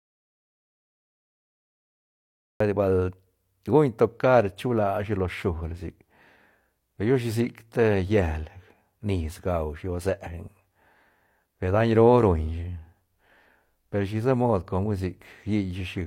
bal guñ tocar chula shi lo shula sic pe chu shi sicti llel nis gaushi o seë pe daiñ roo ruñ shi per shisa mood com hui sic llilshi shi